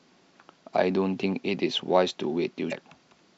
I don't think IT is wise to wait till back